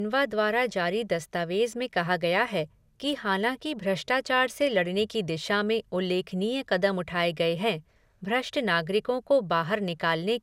द्वारा जारी दस्तावेज़ में कहा गया है कि हालाँकि भ्रष्टाचार से लड़ने की दिशा में उल्लेखनीय कदम उठाए गए हैं, भ्रष्ट नागरिकों को बाहर निकालने